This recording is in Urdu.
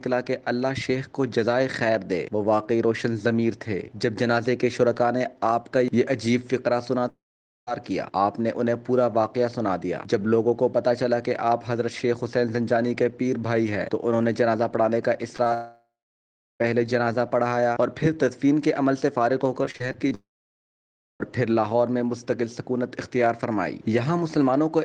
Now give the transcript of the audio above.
نکلا کہ اللہ شیخ کو جزائے خیر دے وہ واقعی روشن ضمیر تھے جب جنازے کے شرکا نے آپ کا یہ عجیب فقرہ سنا کیا آپ نے انہیں پورا واقعہ سنا دیا جب لوگوں کو پتا چلا کہ آپ حضرت شیخ حسین زنجانی کے پیر بھائی ہے تو انہوں نے جنازہ پڑھانے کا اصرار پہلے جنازہ پڑھایا اور پھر تدفین کے عمل سے فارغ ہو کر شہر کی پھر لاہور میں مستقل سکونت اختیار فرمائی یہاں مسلمانوں کو